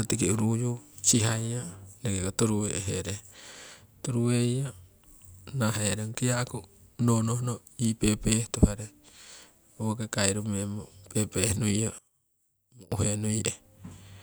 tiki uruyu sihaiyo enekeko turu weeherong, turu weiyo nahahe rong kiyaku nonohno yii peh tuharei. Woki kairu meemo pehpeh nuiyo mi'hee nuiye